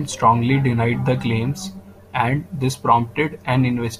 strongly denied the claims and this prompted an